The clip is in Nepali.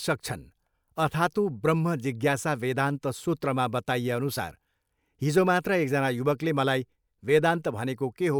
दर्शक छन्, अथातो ब्रह्म जिज्ञासा वेदान्त सुत्रमा बताइएअनुसार, हिजोमात्र एकजना युवकले मलाई वेदान्त भनेको के हो